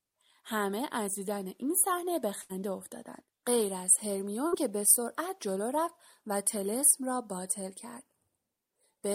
همه از دیدن این صحنه به خنده افتادند غیر از هرمیون که به سرعت جلو رفت و تلسم را باطل کرد